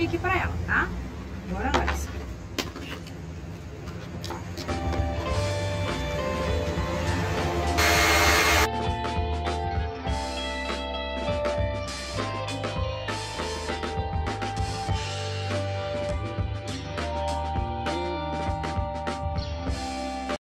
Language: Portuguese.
aqui pra ela, tá? Bora nós!